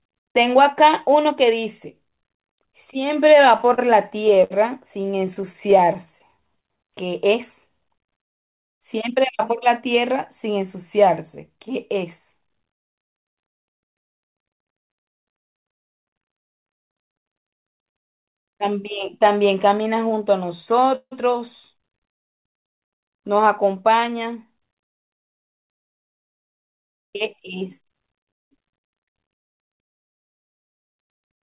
Tengo acá uno que dice, siempre va por la tierra sin ensuciarse. ¿Qué es? Siempre va por la tierra sin ensuciarse. ¿Qué es? También, también camina junto a nosotros, nos acompaña. ¿Qué es?